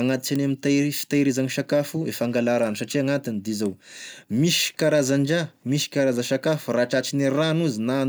agnatisany mitahiry fitahirizany sakafo e fangala rano satria gn'antony de izao misy karazandraha misy karaza sakafo raha tratrine rano izy na